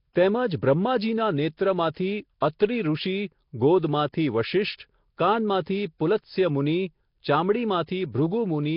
તેમજ બ્રહ્માજીનાં નેત્રમાંથી અત્રિ ઋષિ, ગોદમાંથી વશિષ્ઠ, કાનમાંથી પુલત્સ્ય મુનિ, ચામડીમાંથી ભૃગુ મુનિ